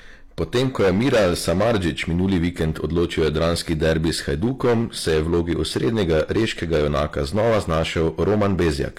Po tem ko je Miral Samardžić minuli vikend odločil jadranski derbi s Hajdukom, se je v vlogi osrednjega reškega junaka znova znašel Roman Bezjak.